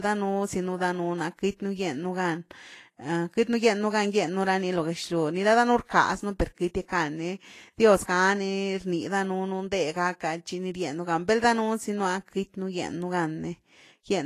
danuuzi nú danuun’a queity nú gien nú gan. Queity nú gienu gan giennu ra ni lo gëxlyw nickla danuun rckaz nú per queity gackan ni, dios gani rni danunu ndé gack’a tchi ni rien un gan, vel danuu zynu’a queity gien nú gan ni gien